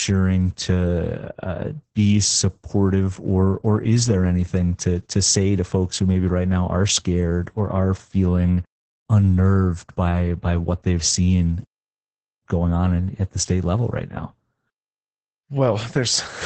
reassuring to uh, be supportive or or is there anything to to say to folks who maybe right now are scared or are feeling unnerved by by what they've seen going on in, at the state level right now well there's